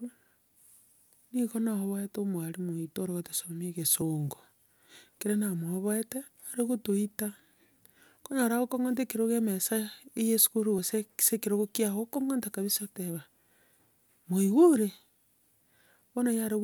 niga na oboete omwarimu oito ore kotosomia egesongo. Ekero namoboete, ore gotoita, okonyora agokong'ota ekerogo emensa eiyia esukuru korwa gose ase ekerogo giago, okong'ota kabisa oteba, mwaigure? Bono